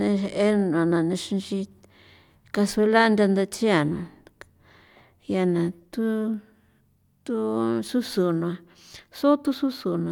je'e na na xinxin kazuela nda ndachiana yana tu tususu nua so tususu nua